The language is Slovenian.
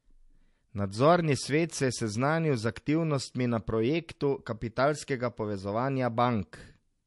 Nadzorni svet se je seznanil z aktivnostmi na projektu kapitalskega povezovanja bank.